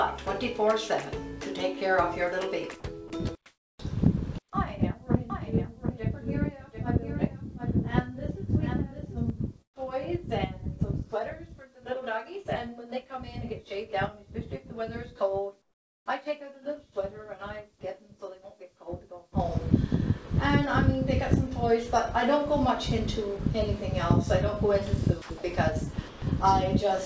lot 24-7 to take care of your little baby. And when they come in and get shaved down, especially if the weather is cold, I take out a little sweater and I get them so they won't get cold to go home. And I mean, they got some toys, but I don't go much into anything else. I don't go into food because I just